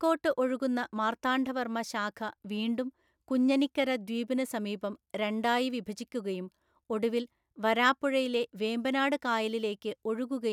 തെക്കോട്ട് ഒഴുകുന്ന മാർത്താണ്ഡവർമ്മ ശാഖ വീണ്ടും കുഞ്ഞനിക്കര ദ്വീപിന് സമീപം രണ്ടായി വിഭജിക്കുകയും ഒടുവിൽ വരാപ്പുഴയിലെ വേമ്പനാട് കായലിലേക്ക് ഒഴുകുകയും